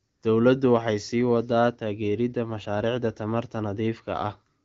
Dawladdu waxay sii waddaa taageeridda mashaariicda tamarta nadiifka ah.